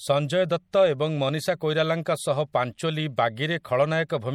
ସଞ୍ଜୟ ଦତ୍ତ ଏବଂ ମନୀଷା କୋଇରାଲାଙ୍କ ସହ ପାଞ୍ଚୋଲି 'ବାଗୀ'ରେ ଖଳନାୟକ